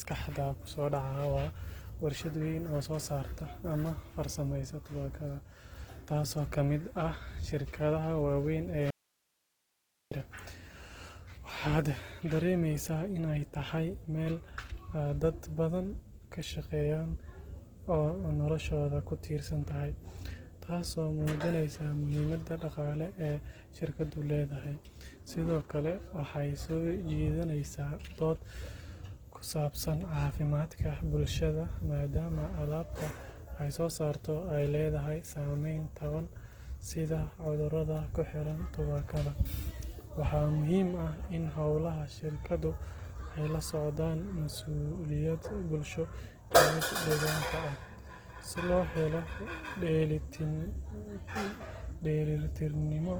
maskaxd kusoo dhacay waa warshad weyn oo soo sarta ama farsameeyso tubaakada, taasa kamid ah shirkadaha waweyn ee kajira, waxad dareemeysa inay tahay Mel dad badan kashaqeeyan oo noloshooda kutirsantahay taaso muujineysa muhiimada dhaqale ee shirkadu leedahay, sidokale waxay soo jedineysa dod kusabsan caafimadka bulshada maadama alabta ay soo sarto ay ledahay saameyn badan sida cudurada kuxiran tubaakada, waxa muhiim ah in howlaha shirkadu ay la socodaan mas'ulayad bulsho, si